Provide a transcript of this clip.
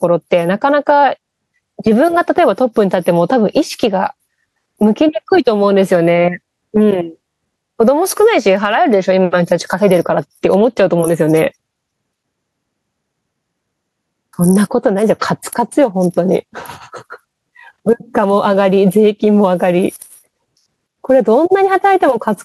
ころって、なかなか自分が例えばトップに立っても、多分意識が向きにくいと思うんですよね。うん。子供少ないし、払えるでしょ、今の人たち稼いでるからって思っちゃうと思うんですよね。そんなことないじゃん、カツカツよ、本当に。物価も上がり、税金も上がり。これどんなに働いてもカツ